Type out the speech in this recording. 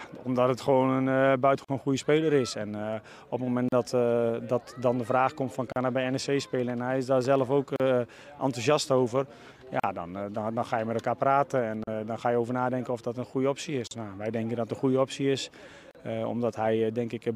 omdat het gewoon een uh, buitengewoon goede speler is. En eh, op het moment dat, eh, dat dan de vraag komt van kan hij bij NEC spelen en hij is daar zelf ook enthousiast over. Ja, dan, dan, dan, ga je met elkaar praten en dan ga je over nadenken of dat een goede optie is. Nou, wij denken dat het een goede optie is, omdat hij denk ik